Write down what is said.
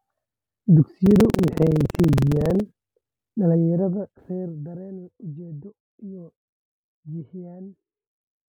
Dugsiyadu waxay siiyaan dhalinyarada rer dareen ujeedo iyo jihayn.